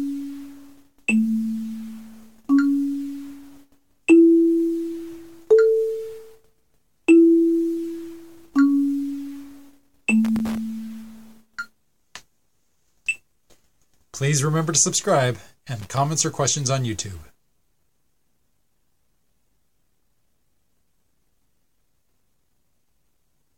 Please remember to subscribe and comments or questions on YouTube.